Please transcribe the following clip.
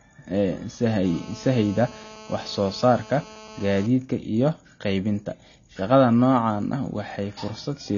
sahayda wax soo saarka, gaadiidka, iyo qeybinta. Shaqada noocan ah waxay fursad